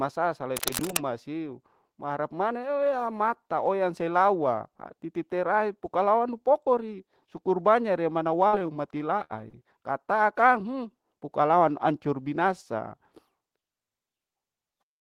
asa lete duma siu, mau harap mana eweya mata onya selawa'aa ite terai pokalawanu pokori, sukur banya riya manawaleu mati laae kataakang hmm pkalawan ancor binasa.